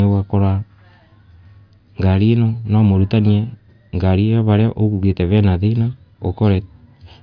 ugakora ngari ino mwamorutanie ngari inovaria ugate venathano okare